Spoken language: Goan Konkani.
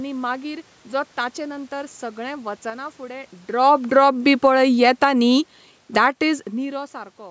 आनी मागीर जो ताचे नंतर सगळें वचना फुडें ड्रॉप ड्रॉप बी पळय येता न्ही डॅट इज निरो सारको.